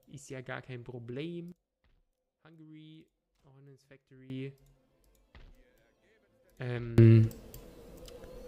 Ist ja gar kein Problem. Hungary, Ordnance Factory. Ähm,